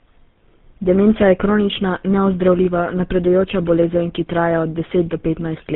Demenca je kronična, neozdravljiva, napredujoča bolezen, ki traja od deset do petnajst